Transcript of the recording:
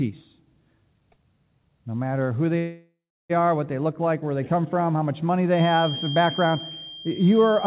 no matter who they are, what they look like, where they come from, how much money they have, their background. You are a masterpiece. And the